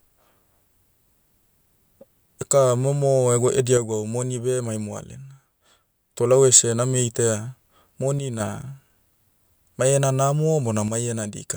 Eka momo, egw- edia gwau monibe mai moalena. Toh lau ese name itaia, moni na, maiena namo bona maiena dika.